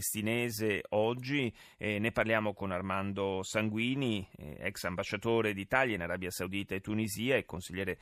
palestinese oggi. Eh, ne parliamo con Armando Sanguini, eh, ex ambasciatore d'Italia in Arabia Saudita e Tunisia e consigliere